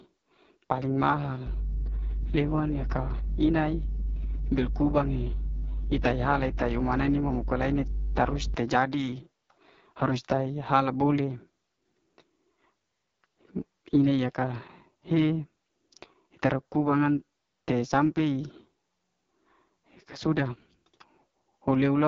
paling mahal le'wa nika inai bil'kubang e ita he a'ale ita um'ma ne mo oko lae ne tarus te jadi, harus te hala boleh in ni'a yaka he tar kubangan te sampe sudah u'leu